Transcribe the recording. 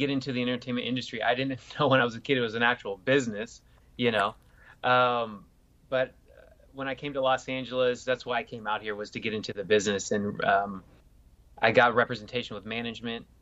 get into the entertainment industry, I didn't know when I was a kid it was an actual business, you know. Um, but uh, when I came to Los Angeles, that's why I came out here was to get into the business and um, I got representation with management,